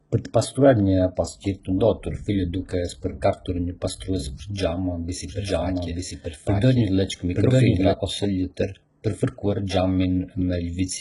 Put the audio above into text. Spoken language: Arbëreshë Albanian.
Për të pastruar një pasqyrë të ndotur, fillo duke spërkatur një pastrues për xhama mbi sipërfaqe. Përdor një leckë mikrofibre ose letër për të fërkuar xhamin me lëvizje